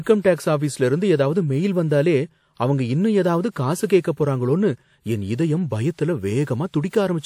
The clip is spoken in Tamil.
இன்கம் டாக்ஸ் ஆபீஸ்ல இருந்து ஏதாவது மெயில் வந்தாலே, அவங்க இன்னும் ஏதாவது காசு கேக்க போறாங்களோன்னு என் இதயம் பயத்துல வேகமா துடிக்க